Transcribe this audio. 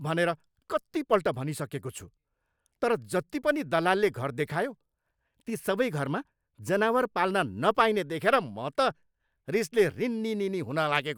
भनेर कतिपल्ट भनिसकेको छु तर जति पनि दलालले घर देखायो ती सबै घरमा जनावर पाल्न नपाइने देखेर म त रिसले रिनिनिनी हुन लागेको